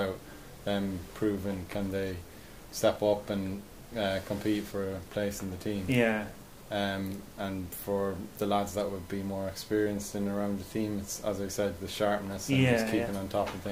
them proving can they step up and uh, compete for a place in the team. Yeah. Um, and for the lads that would be more experienced in around the team, it's as I said, the sharpness and yeah, just keeping yeah. on top of